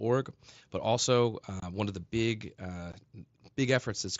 But also uh, one of the big uh, big efforts that's